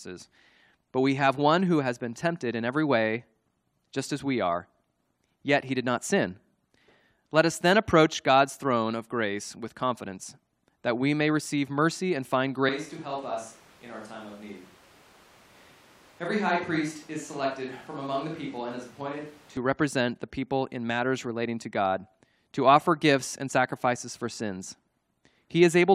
but we have one who has been tempted in every way, just as we are yet he did not sin. Let us then approach God's throne of grace with confidence, that we may receive mercy and find grace to help us in our time of need. Every high priest is selected from among the people and is appointed to represent the people in matters relating to God, to offer gifts and sacrifices for sins. He is able